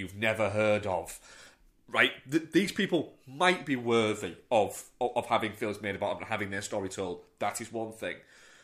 you've never heard of. Right, Th- these people might be worthy of of having films made about them and having their story told. That is one thing.